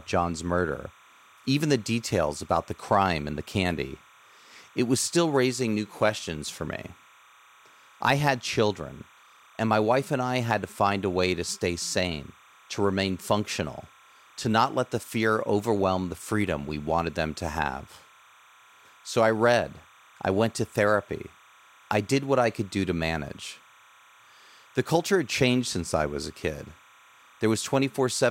John's murder, even the details about the crime and the candy, it was still raising new questions for me. I had children, and my wife and I had to find a way to stay sane, to remain functional, to not let the fear overwhelm the freedom we wanted them to have. So I read, I went to therapy, I did what I could do to manage. The culture had changed since I was a kid. There was 24 7